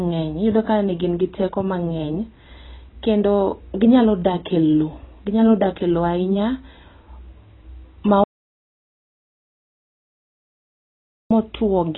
mang'eny, iyudo ka negingi teko mang'eny kendo ginyalo dak e lowo ginyalo dak e lowo ainya maonge motuogi,